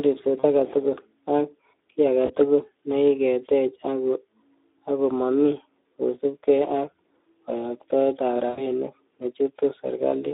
ribset agetugul, ak gii agetugul nekiketech ak komomi kosiibge ak koyoktoet ab rabinik nechutu